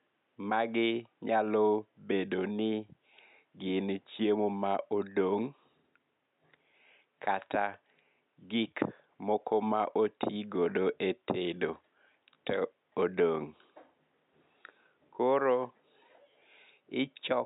Magi nyalo bedo ni gin chiemo ma odong' kata gik moko ma otigodo e tedo to odong'. Koro ichoko